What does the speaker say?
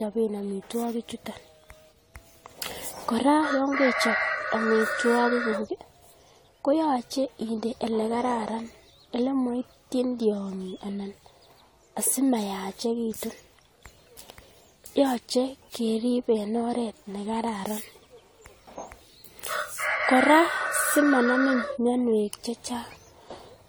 neichoben omitwokik chuton. koraa yon kechob omitwokik kuk kii koyoche inde olekararan ole moityin tyongik anan asimayachekitun, yoche irib en oret nekararan koraa simanamin mionwek chechang